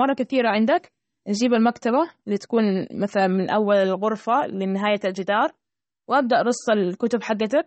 مرة كثيرة عندك نجيب المكتبة اللي تكون مثلا من أول الغرفة لنهاية الجدار، وأبدأ رص الكتب، حجتك